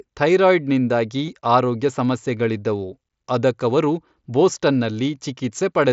ಥೈರಾಯ್ಡ್ನಿಂದಾಗಿ ಆರೋಗ್ಯ ಸಮಸ್ಯೆಗಳಿದ್ದವು, ಅದಕ್ಕವರು ಬೋಸ್ಟನ್ನಲ್ಲಿ ಚಿಕಿತ್ಸೆ